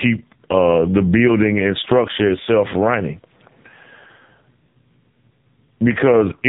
keep uh, the building and structure itself running. Because